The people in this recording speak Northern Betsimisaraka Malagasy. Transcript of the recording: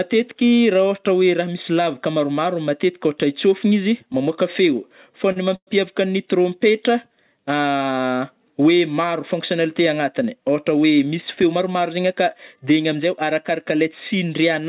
Matetiky rah ôhatra oe rah misy lavaka maromaro matetiky ôhatra I tsôfognizy, mamoaka feo, fô ny mampiavaka ny trompetra a oe maro fonctionnalités agnatigny ai, ôhatra oe misy feo maromaro zegny akà de igny amnjai o arakaraka le tsindriagnao